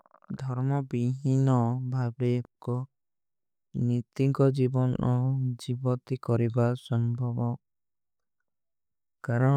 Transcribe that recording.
ଧର୍ମ ବିହୀନ ଭାଵ୍ରେଵ କୋ ନିତିକ ଜୀଵନ ଔର। ଜୀଵତି କରୀବା ସଂଭଵା କରଣ